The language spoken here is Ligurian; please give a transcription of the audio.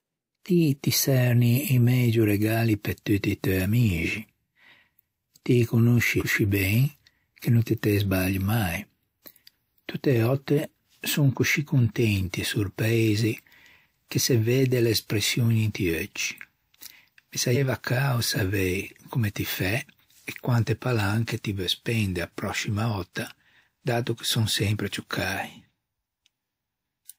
Ti ti çerni i megio regalli pe tutti i teu amixi, ti i conosci coscì ben, che no ti te sbagli mai. Tutte e òtte son coscì contenti e sorpreisi che se vedde l'esprescion inti euggi. Me saieiva cao savei comme ti fæ e quante palanche ti veu spende a pròscima òtta, dato che son sempre ciù cäi